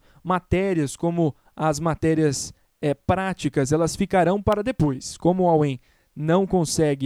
matérias como as matérias é, práticas, elas ficarão para depois. Como o Alwen não consegue